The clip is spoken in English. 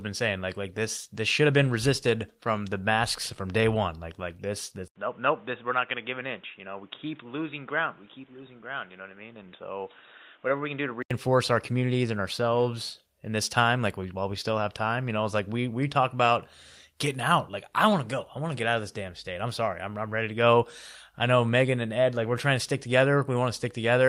been saying, like like this this should have been resisted from the masks from day one. Like like this this nope nope this we're not going to give an inch. You know, we keep losing ground. We keep losing ground. You know what I mean? And so, whatever we can do to reinforce our communities and ourselves in this time, like we, while we still have time, you know, it's like we we talk about getting out. Like I want to go. I want to get out of this damn state. I'm sorry. I'm I'm ready to go. I know Megan and Ed, like we're trying to stick together. We want to stick together,